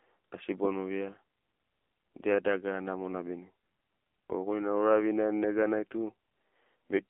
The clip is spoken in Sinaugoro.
asi bono veia dia dagara amona bene o goi na ouraviniani neganai tu